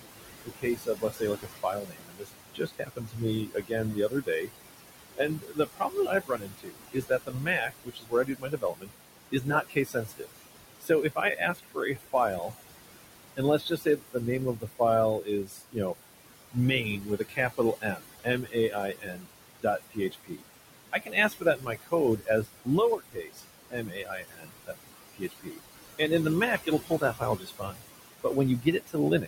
the case of, let's say, like a file name. And this just happened to me again the other day. And the problem that I've run into is that the Mac, which is where I do my development, is not case sensitive. So if I ask for a file, and let's just say that the name of the file is, you know, main with a capital M, M A I N dot PHP, I can ask for that in my code as lowercase M A I N dot PHP. And in the Mac, it'll pull that file just fine. But when you get it to Linux,